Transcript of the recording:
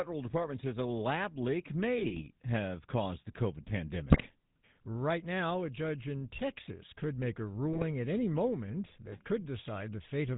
federal department says a lab leak may have caused the COVID pandemic. Right now, a judge in Texas could make a ruling at any moment that could decide the fate of